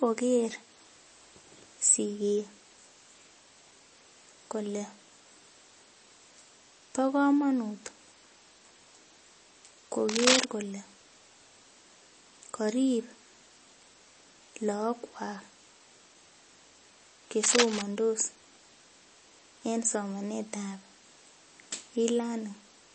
Kikoker sigik kole bo komonut koker kole korib look kwak chesomondos en somanet ab eLearning